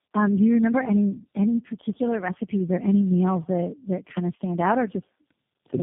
Um, do you remember any any particular recipes or any meals that that kind of stand out, or just the